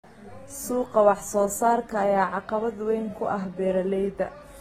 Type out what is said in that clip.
Suuqa wax soo saarka ayaa caqabad weyn ku ah beeralayda.